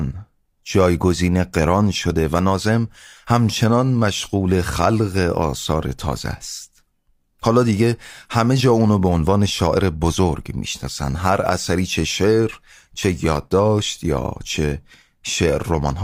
جایگزین قران شده و نازم همچنان مشغول خلق آثار تازه است حالا دیگه همه جا اونو به عنوان شاعر بزرگ میشناسن هر اثری چه شعر چه یادداشت یا چه شعر رمانهاش